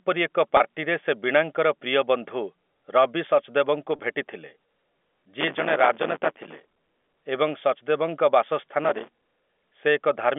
ଏହିପରି ଏକ ପାର୍ଟୀରେ ସେ ବୀଣାଙ୍କର ପ୍ରିୟ ବନ୍ଧୁ ରବି ସଚ୍‌ଦେବଙ୍କୁ ଭେଟିଥିଲେ, ଯିଏ ଜଣେ ଗାଜନେତା ଥିଲେ ଏବଂ ସଚ୍‌ଦେବଙ୍କ ବାସସ୍ଥାନରେ ସେ ଏକ ଧାର୍ମିକ